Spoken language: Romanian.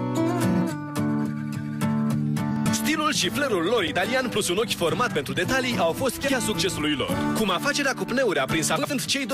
Stilul și flerul lor italian plus un ochi format pentru detalii au fost cheia succesului lor. Cum afacerea cu pneuri prins avânt, cei doi